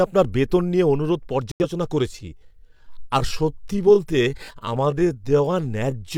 আপনার বেতন নিয়ে অনুরোধ পর্যালোচনা করেছি আর সত্যি বলতে, আমাদের দেওয়া ন্যায্য